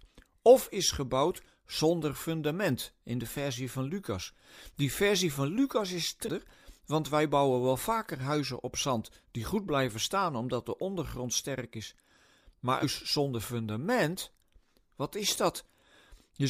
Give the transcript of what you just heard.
of is gebouwd zonder fundament in de versie van Lucas. Die versie van Lucas is treffender, want wij bouwen wel vaker huizen op zand die goed blijven staan omdat de ondergrond sterk is. Maar huis zonder fundament, wat is dat? Je